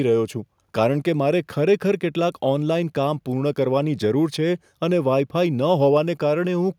રહ્યો છું કારણ કે મારે ખરેખર કેટલાક ઓનલાઈન કામ પૂર્ણ કરવાની જરૂર છે અને વાઈ ફાઈ ન હોવાને કારણે હું